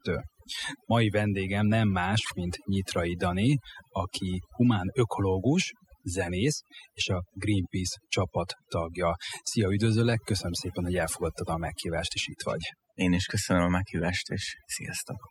Mai vendégem nem más, mint Nyitrai Dani, aki humán ökológus, zenész és a Greenpeace csapat tagja. Szia, üdvözöllek, köszönöm szépen, hogy elfogadtad a meghívást, és itt vagy. Én is köszönöm a meghívást, és sziasztok!